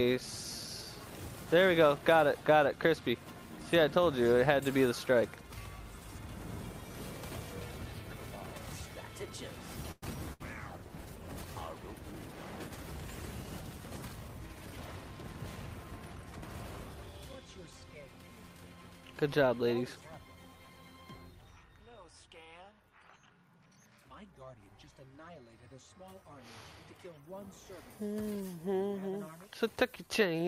There we go. Got it. Got it. Crispy. See, I told you, it had to be the strike. Good job, ladies. No scan. My guardian just annihilated a small army to kill one servant. Mm -hmm. An so tuck your chain.